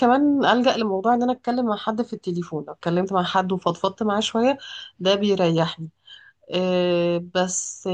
كمان ألجأ لموضوع ان انا اتكلم مع حد في التليفون لو اتكلمت مع حد وفضفضت معاه شوية ده بيريحني آه، بس